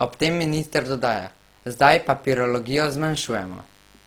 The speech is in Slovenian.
Ob tem minister dodaja: "Zdaj "papirologijo" zmanjšujemo.